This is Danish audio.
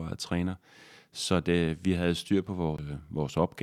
træner. Så det, vi havde styr på vores, vores opgaver,